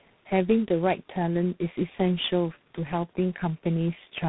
having the right talent is essential to helping companies